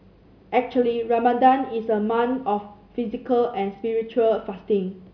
actually Ramadan is a month of physical and spiritual fasting